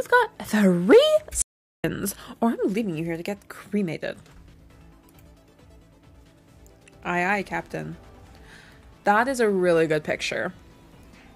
got three seconds, or I'm leaving you here to get cremated. Aye aye, Captain. That is a really good picture.